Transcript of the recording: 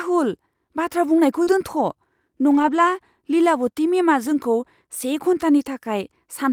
राहुल! बाथ्रा बुंनायखौ दोन्थ', नङाब्ला लीलावती मेमआ जोंखौ से घन्टानि थाखाय